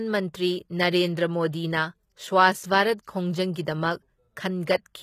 ꯃꯟꯇ꯭ꯔꯤ ꯅꯔꯦꯟꯗ꯭ꯔ ꯃꯣꯗꯤꯅ ꯁ꯭ꯋꯥꯁ ꯚꯥꯔꯠ ꯈꯣꯡꯖꯪꯒꯤꯗꯃꯛ ꯈꯟꯒꯠꯈꯤ꯫